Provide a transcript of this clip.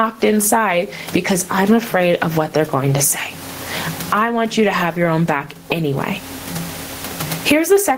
locked inside because I'm afraid of what they're going to say. I want you to have your own back anyway. Here's the second